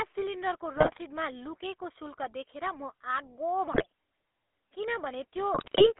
सिलिन्डरको रसिदमा लुकेको शुल्क देखेर म आगो भएँ किनभने त्यो केका